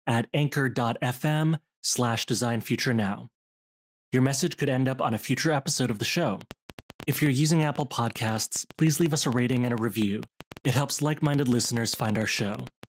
at anchor.fm slash designfuturenow. Your message could end up on a future episode of the show. If you're using Apple Podcasts, please leave us a rating and a review. It helps like minded listeners find our show.